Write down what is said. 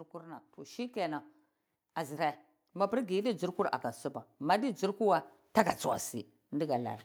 dzirkur na to shikenan azirde mapir gi yidi dzirku aga guba mapir dniku g wai taga tsuwae si